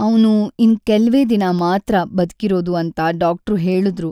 ಅವ್ನು ಇನ್ ಕೆಲ್ವೇ ದಿನ ಮಾತ್ರ ಬದ್ಕಿರೋದು ಅಂತ ಡಾಕ್ಟ್ರು ಹೇಳುದ್ರು.